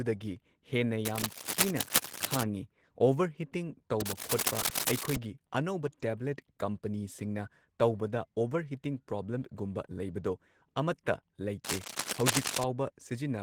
ꯈꯜꯂꯤꯗꯨꯗꯒꯤ ꯍꯦꯟꯅ ꯌꯥꯝ ꯊꯤꯅ ꯈꯥꯡꯉꯦ ꯑꯣꯕꯔꯍꯤꯇꯤꯡ ꯇꯧꯕ ꯈꯣꯠꯄ ꯑꯩꯈꯣꯏꯒꯤ ꯑꯅꯧꯕ ꯇꯦꯕ꯭ꯂꯦꯠ ꯀꯝꯄꯅꯤꯁꯤꯡꯅ ꯇꯧꯕꯗ ꯑꯣꯕꯔꯍꯤꯇꯤꯡ ꯄ꯭ꯔꯣꯕ꯭ꯂꯦꯝꯒꯨꯝꯕ ꯂꯩꯕꯗꯣ ꯑꯃꯠꯇ ꯂꯩꯇꯦ ꯍꯧꯖꯤꯛꯐꯥꯎꯕ ꯁꯤꯖꯤꯟꯅꯕꯗ